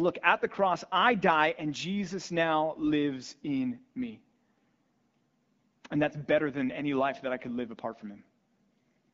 Look, at the cross, I die, and Jesus now lives in me. And that's better than any life that I could live apart from him.